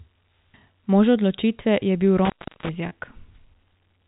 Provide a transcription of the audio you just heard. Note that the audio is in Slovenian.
Mož odločitve je bil Bezjak.